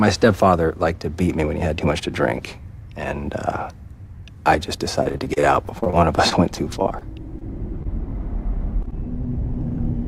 my stepfather liked to beat me when he had too much to drink. And, uh, I just decided to get out before one of us went too far.